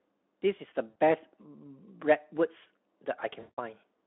this is the best Bratwurst that I can find